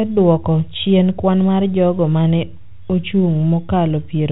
osedwoko chien kwan mar jogo ma ne ochung’ mokalo piero